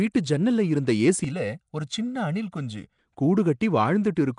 வீட்டு ஜன்னல்ல இருந்த ஏசில ஒரு சின்ன அணில் குஞ்சு கூடு கட்டி வாழ்ந்துட்டு